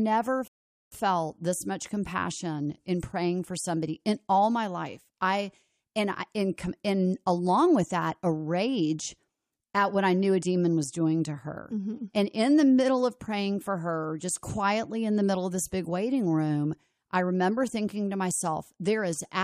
never felt this much compassion in praying for somebody in all my life. I and I in and along with that a rage at what I knew a demon was doing to her. Mm-hmm. And in the middle of praying for her, just quietly in the middle of this big waiting room, I remember thinking to myself, there is